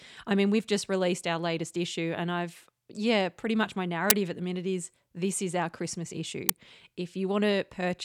I mean, we've just released our latest issue, and I've yeah, pretty much my narrative at the minute is this is our Christmas issue. If you want to purchase